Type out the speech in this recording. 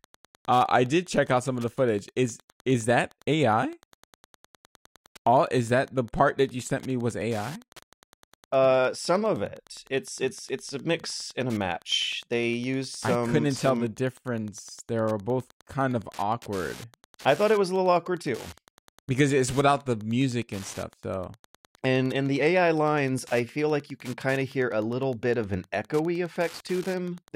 I did check out some of the footage. Is is that AI? All is that the part that you sent me was AI? Uh, some of it. It's it's it's a mix and a match. They used some. I couldn't some... tell the difference. They are both kind of awkward. I thought it was a little awkward too, because it's without the music and stuff. So and and the AI lines, I feel like you can kind of hear a little bit of an echoey effect to them